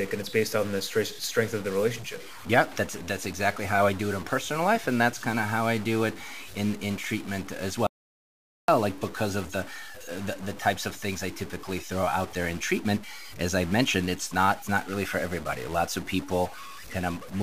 and it's based on the stre- strength of the relationship. Yep, that's that's exactly how I do it in personal life, and that's kind of how I do it in in treatment as well. tell, like because of the the, the types of things I typically throw out there in treatment, as I mentioned, it's not it's not really for everybody. Lots of people kind of move